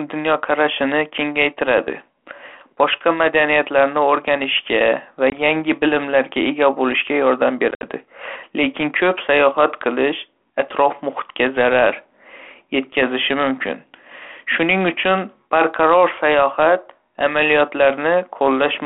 dunyoqarashini kengaytiradi, boshqa madaniyatlarni o‘rganishga va yangi bilimlarga ega bo‘lishga yordam beradi. Lekin ko‘p sayohat qilish atrof-muhitga zarar yetkazishi mumkin, shuning uchun barqaror sayohat amaliyotlarini qo‘llash